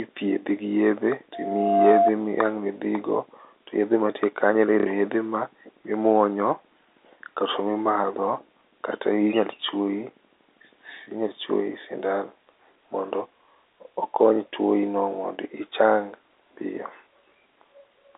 ithiedhi gi yedhe to imiyi yedhe be ma ang' nidhigo. Yedhe man tie kanyo inyalo yudo yedhe ma imuonyo, kata mimadho kata inyalo chuoyi, inyalo chuoyi sindan mondo okony tuo nino mondo ichang piyo.